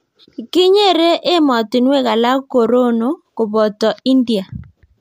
kinyere emotinwek alak korono koboto india.